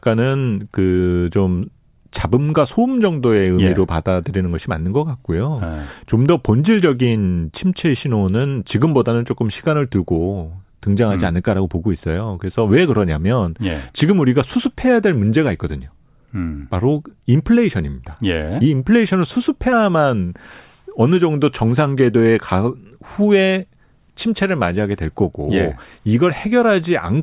약간은 그 좀 잡음과 소음 정도의 의미로 예. 받아들이는 것이 맞는 것 같고요. 예. 좀더 본질적인 침체 신호는 지금보다는 조금 시간을 두고 등장하지 음. 않을까라고 보고 있어요. 그래서 왜 그러냐면 예. 지금 우리가 수습해야 될 문제가 있거든요. 음. 바로 인플레이션입니다. 예. 이 인플레이션을 수습해야만 어느 정도 정상 궤도에 가 후에 침체를 맞이하게 될 거고 예. 이걸 해결하지 않고